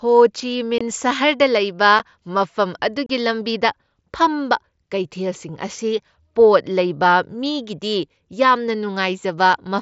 ꯍꯣ ꯆꯤ ꯃꯤꯟ ꯁꯍꯔꯗ ꯂꯩꯕ ꯃꯐꯝ ꯑꯗꯨꯒꯤ ꯂꯝꯕꯤꯗ ꯐꯝꯕ ꯀꯩꯊꯦꯜꯁꯤꯡ ꯑꯁꯤ ꯄꯣꯠ ꯂꯩꯕ ꯃꯤꯒꯤꯗꯤ ꯌꯥꯝꯅ ꯅꯨꯡꯉꯥꯏꯖꯕ